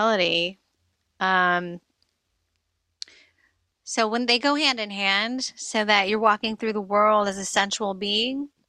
sexuality, um, so when they go hand in hand, so that you're walking through the world as a sensual being.